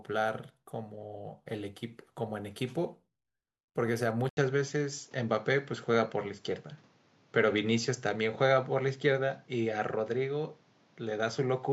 acoplar como el equipo, como en equipo, porque, o sea, muchas veces Mbappé pues juega por la izquierda, pero Vinicius también juega por la izquierda y a Rodrigo le da su locura